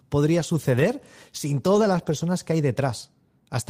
podría suceder sin todas las personas que hay detrás hasta